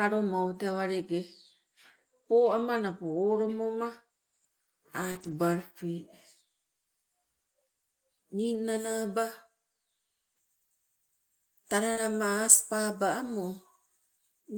kalomo tee walenge poama napo olomoma atubalupe. Ninna naaba talala ama aasi paba amo,